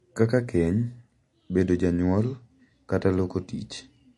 Kaka keny, bedo janyuol, kata loko tich.